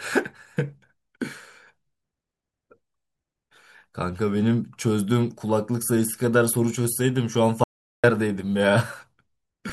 Kanka benim çözdüğüm kulaklık sayısı kadar soru çözseydim şu an yerdeydim ya.